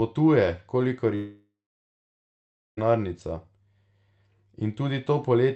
Potuje, kolikor denarnica, in tudi to poletje